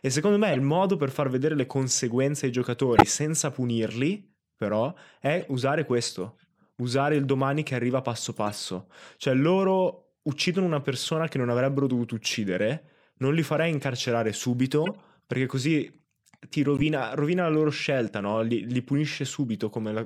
e secondo me il modo per far vedere le conseguenze ai giocatori senza punirli, però, è usare questo, usare il domani che arriva passo passo. Cioè loro uccidono una persona che non avrebbero dovuto uccidere, non li farei incarcerare subito, perché così ti rovina, rovina la loro scelta, no? li, li, punisce subito la,